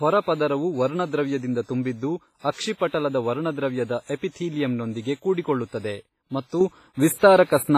ಹೊರ ಪದರವು ವರ್ಣದ್ರವ್ಯದಿಂದ ತುಂಬಿದ್ದು, ಅಕ್ಷಿಪಟಲದ ವರ್ಣದ್ರವ್ಯದ ಎಪಿಥೀಲಿಯಂನೊಂದಿಗೆ ಕೂಡಿಕೊಳ್ಳುತ್ತದೆ, ಮತ್ತು ವಿಸ್ತಾರಕ